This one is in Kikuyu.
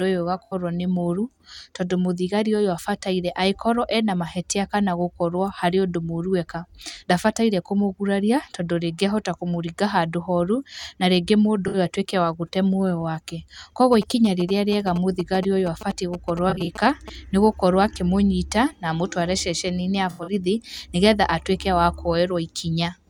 ũyũ ũgakorũo nĩ mũrũ, tondũ mũthigari ũyũ abataire, angĩkorũo ena mahĩtia kana gũkorũo harĩ ũndũ mũru eka, ndabataire kũmũguraria, tondũ rĩngĩ ahota kũmũringa handũ horu, na rĩngĩ mũndũ ũyũ atwĩke wa gũte muoyo wake. Kwoguo ikinya rĩrĩa rĩega mũno mũthigari ũyũ abatiĩ gũkorwo agĩka, nĩgũkorwo akĩmũnyita, na amũtũare ceceninĩ ya borithi, nĩgetha atwĩke wa kwoerwo ikinya.